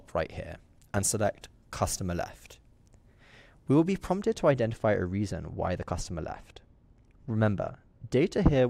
right here and select Customer Left. We will be prompted to identify a reason why the customer left Remember, data here